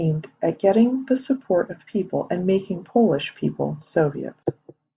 aimed at getting the support of people and making Polish people "Soviets".